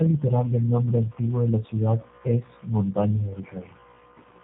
literal del nombre antiguo de la ciudad es 'Montaña del Rey'.